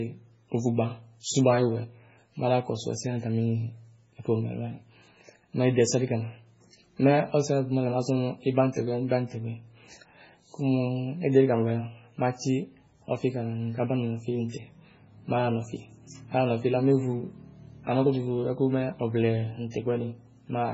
wugbaŋ tsutsugbaŋ ayuwe malaakɔsuɔsiɛ atami pomɛ aluani, mɛ edeɛsɛli Kama. Mɛ ɔsiɛ ayu promɛ lamaʒɔnu ibaŋtɛkuɛ, kumuu edeayili kamɛ buala matsi ɔfika nu kaba nu ɔfi mutɛ; maɣa nɔfi, aɣanɔfi la mewu, amabewu ɛkumɛ, ɔvlɛɛ nu tɛkuɛni maaka